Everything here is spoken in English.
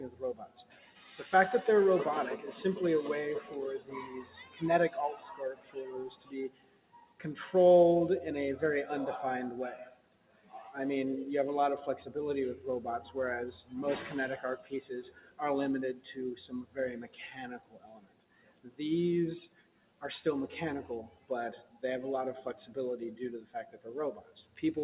with robots. The fact that they're robotic is simply a way for these kinetic alt sculptures to be controlled in a very undefined way. I mean, you have a lot of flexibility with robots, whereas most kinetic art pieces are limited to some very mechanical element. These are still mechanical, but they have a lot of flexibility due to the fact that they're robots. People weren't